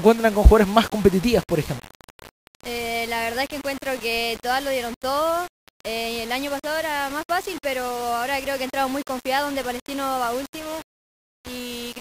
encuentran con jugadores más competitivas, por ejemplo? Eh, la verdad es que encuentro que todas lo dieron todo. el año pasado era más fácil, pero ahora creo que entramos muy confiados donde Palestino va último y